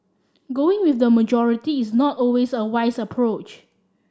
going with the majority is not always a wise approach